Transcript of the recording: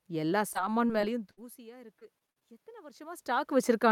எல்லா சாமான் மேலயும் தூசியா இருக்கு... எத்தன வருஷமா ஸ்டாக் வெச்சுருக்கானோ